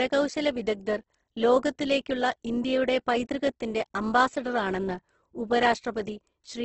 കരകൗശല വിദഗ്ധർ ലോകത്തിലേക്കുള്ള ഇന്ത്യയുടെ പൈതൃകത്തിന്റെ അംബാസഡറാണെന്ന് ഉപരാഷ്ട്രപതി ശ്രീ